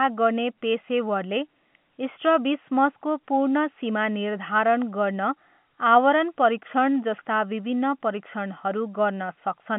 गर्ने पेसेवरले स्ट्रबिसमसको पूर्ण सीमा निर्धारण गर्न आवरण परीक्षण जस्ता विभिन्न परीक्षणहरू गर्न सक्छन्।